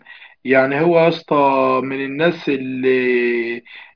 يعني هو يا اسطى من الناس اللي